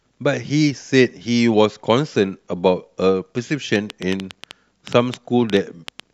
but he said he was concerned about a perception in some school that